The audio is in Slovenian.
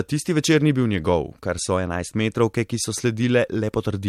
tisti večer ni bil njegov, kar so enajstmetrovke, ki so sledile, le potrdile.